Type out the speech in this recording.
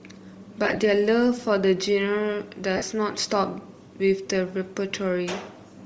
but their love for the genre does not stop with the repertoire